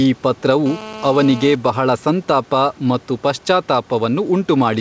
ಈ ಪತ್ರವು ಅವನಿಗೆ ಬಹಳ ಸಂತಾಪ ಮತ್ತು ಪಶ್ಚಾತ್ತಾಪವನ್ನು ಉಂಟುಮಾಡಿತು.